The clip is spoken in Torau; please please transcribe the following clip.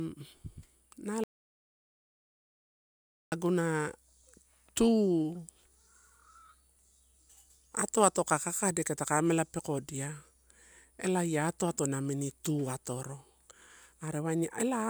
nalo aguna tu atoato aka kakadeke taka amela pekodia, elai ato ato na mini tu atoro. Are waini ela